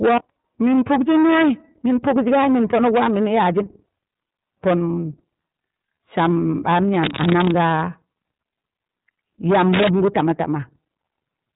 wam mịn pụgjịn gaị mịn pụnụk wam mịnị yaajịm, pọn sam ɓaan yam anam gaa yam lọmgụ tamatama,